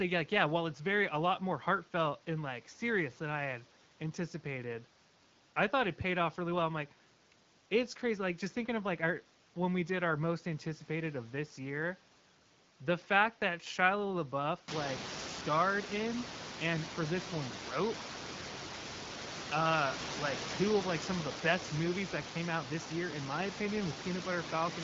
say, like, yeah, while it's very a lot more heartfelt and like serious than I had anticipated, I thought it paid off really well. I'm like, it's crazy. Like just thinking of like our when we did our most anticipated of this year, the fact that Shia LaBeouf like starred in and for this one wrote uh like two of like some of the best movies that came out this year in my opinion with peanut butter falcon